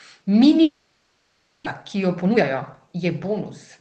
Mini ki jo ponujajo, je bonus.